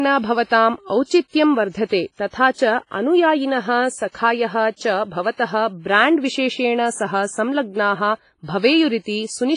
भवताम् औचित्यं वर्धते तथा च अनुयायिनः सखायः च भवतः ब्राण्ड् विशेषेण सह संलग्नाः भवेयुरिति